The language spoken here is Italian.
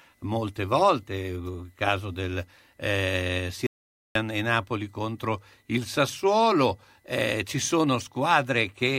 molte volte, il caso del, eh, sia Milan e Napoli contro il Sassuolo. Eh, ci sono squadre